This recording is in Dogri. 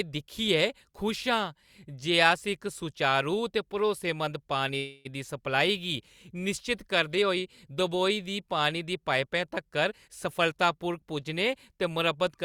दिक्खियै खुश आं जे अस इक सुचारू ते भरोसेमंद पानी दी सप्लाई गी निश्चत करदे होई दबोई दी पानी दी पाइपा तगर सफलतापूर्वक पुज्जने ते मरम्मत